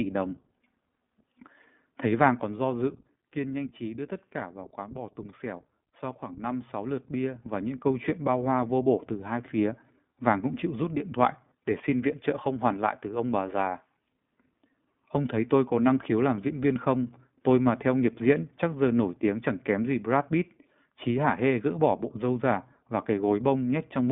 đồng. Thấy vàng còn do dự, Kiên nhanh trí đưa tất cả vào quán bò tùng xẻo sau khoảng 5-6 lượt bia và những câu chuyện bao hoa vô bổ từ hai phía, Vàng cũng chịu rút điện thoại để xin viện trợ không hoàn lại từ ông bà già. Ông thấy tôi có năng khiếu làm diễn viên không? Tôi mà theo nghiệp diễn chắc giờ nổi tiếng chẳng kém gì Brad Pitt. Chí hả hê gỡ bỏ bộ dâu già và cái gối bông nhét trong